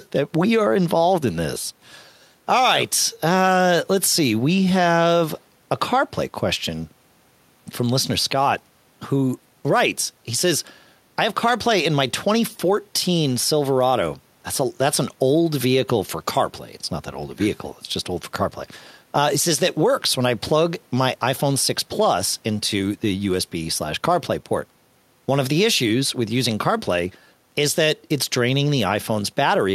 that we are involved in this. All right. Uh, let's see. We have a CarPlay question from listener Scott, who writes, he says, I have CarPlay in my 2014 Silverado. That's a that's an old vehicle for CarPlay. It's not that old a vehicle. It's just old for CarPlay. Uh, it says that works when I plug my iPhone 6 Plus into the USB slash CarPlay port. One of the issues with using CarPlay is that it's draining the iPhone's battery